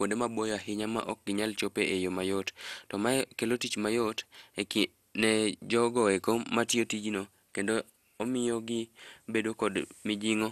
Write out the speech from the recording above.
kuonde maboyo ahinya ma ok ginyal chopo e yo mayot. To mae kelo tich mayot e ne jogo eko matiyo tijno, kendo omiyo gibedo kod mijingó